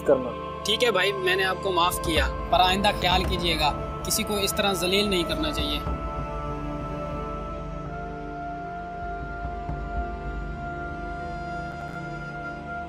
करना ठीक है भाई मैंने आपको माफ़ किया पर आइंदा ख्याल कीजिएगा किसी को इस तरह जलील नहीं करना चाहिए